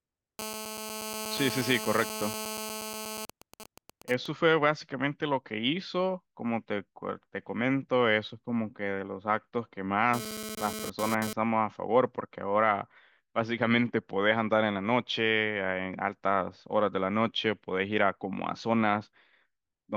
sí, sí, sí, correcto. Eso fue básicamente lo que hizo, como te, cu- te comento, eso es como que de los actos que más las personas estamos a favor, porque ahora básicamente podés andar en la noche, en altas horas de la noche, podés ir a como a zonas